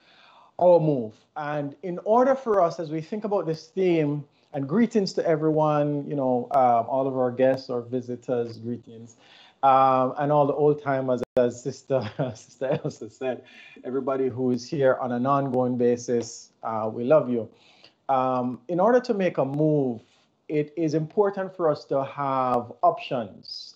our move. And in order for us, as we think about this theme, and greetings to everyone, you know, um, all of our guests or visitors, greetings, um, and all the old timers, as Sister Sister Elsa said, everybody who is here on an ongoing basis, uh, we love you. Um, in order to make a move it is important for us to have options